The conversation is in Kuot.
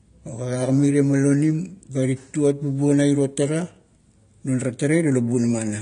aga mirie malonim, ga tituot bubuo na iro tara, non ara tara iro la bunama ana.